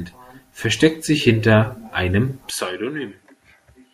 versteckt sich hinter einem Pseudonym.